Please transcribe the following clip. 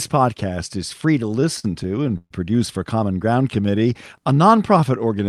podcast is free to listen to and produced for Common Ground Committee, a nonprofit